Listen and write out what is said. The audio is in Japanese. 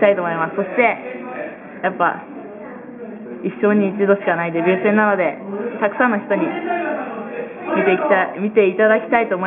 たいと思います。そしてやっぱ一生に一度しかないデビュー戦なので、たくさんの人に見てきた見ていただきたいと思